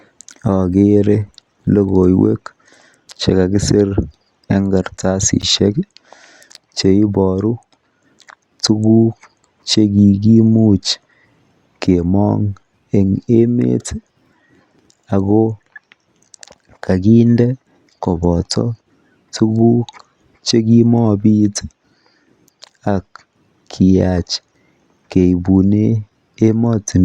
okere lokoiwek chekakisir en kartasisiek cheiboru tukuk chekikimuch kemong en emet tii ako kakinde kopoto tukuk chemomii ak kiyach keibune emotunwek